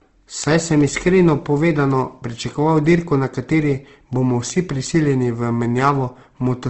Saj sem, iskreno povedano, pričakoval dirko, na kateri bomo vsi prisiljeni v menjavo